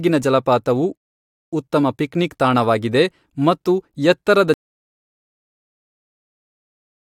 ಜಲಪಾತವು ಉತ್ತಮ ಪಿಕ್ನಿಕ್ ತಾಣವಾಗಿದೆ ಮತ್ತು ಎತ್ತರದ